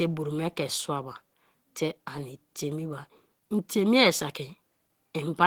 buru me ke suaba te ani temiba; itemie saki mbana